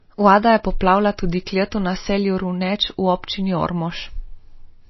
Voda je poplavila tudi klet v naselju Runeč v občini Ormož.